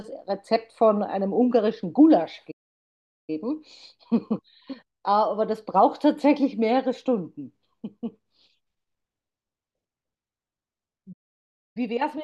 das Rezept von einem ungarischen Gulasch geben, aber das braucht tatsächlich mehrere Stunden. Wie wäre es mit